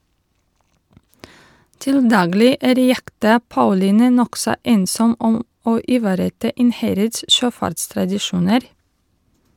Til daglig er jekta "Pauline" nokså ensom om å ivareta Innherreds sjøfartstradisjoner.